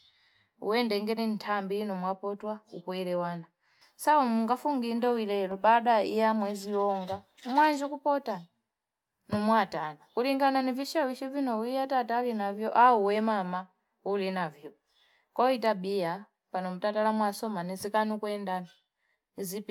Uwende ngeni nintambi inu mwapotwa. Kukuelewana Sawa, mungafungi inda ulelo. Bada ya mwezi wonga. Mwanjuku pota. Nomuatana. Ulingana nivisha wishivino. Uwe, utatari navyo. Awe, mama. Ulinavyo. Koi itabiya, panumutatara mwasoma. Nizikanu kwendana.